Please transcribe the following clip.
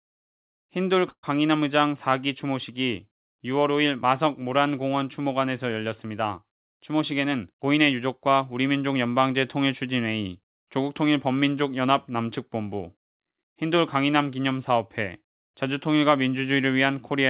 힌돌 강인함 의장 4기 추모식이 6월 5일 마석 모란공원 추모관에서 열렸습니다. 추모식에는 고인의 유족과 우리민족 연방제 통일 추진회의, 조국통일범민족연합 남측본부, 힌돌 강인함 기념사업회, 자주통일과 민주주의를 위한